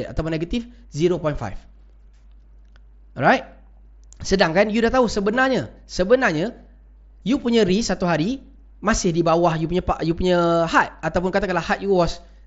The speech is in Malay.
ataupun negative 0.5 alright sedangkan you dah tahu sebenarnya sebenarnya you punya risk satu hari masih di bawah you punya you punya heart ataupun katakanlah heart you was